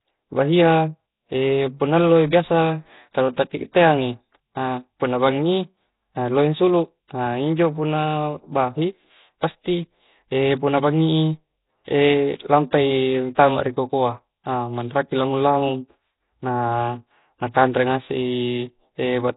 bahia punna allo biasa tala takkitteang i, punna bangngi lohe suluk, injo punna bahi pasti punna bangngi lampai antamak ri kokona tau a, ammanraki lamung lamung, na-nakanre ngasek i